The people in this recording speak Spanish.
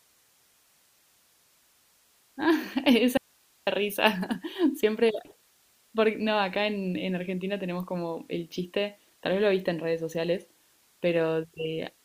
Esa risa. Siempre, porque, no, acá en, en Argentina tenemos como el chiste, tal vez lo viste en redes sociales, pero de